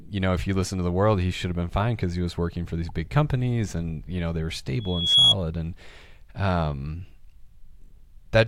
you know, if you listen to the world, he should have been fine because he was working for these big companies and you know they were stable and solid and um, that